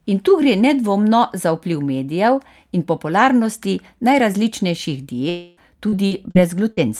In tu gre nedvomno za vpliv medijev in popularnosti najrazličnejših diet, tudi brezglutenske.